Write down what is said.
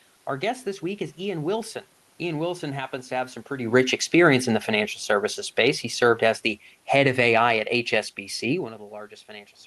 Our guest this week is Ian Wilson. Ian Wilson happens to have some pretty rich experience in the financial services space. He served as the head of AI at HSBC, one of the largest financial